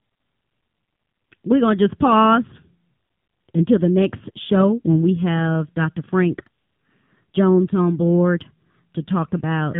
we're going to just pause until the next show when we have Dr. Frank Jones on board to talk about.